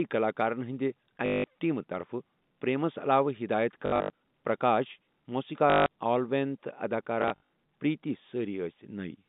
کلاکارَن ہٕنٛدِ ٹیمہِ طرفہٕ، پریمَس علاوٕ ہدایت کار پرکاش، موسیقار آل وین تہٕ اداکارہ پریتی سٲرِی ٲس نٮٔی۔